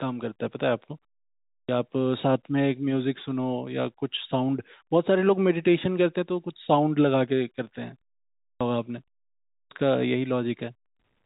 काम करता है पता है आपको आप साथ में एक म्यूजिक सुनो या कुछ साउंड बहुत सारे लोग मेडिटेशन करते हैं तो कुछ साउंड लगा के करते हैं होगा आपने उसका यही लॉजिक है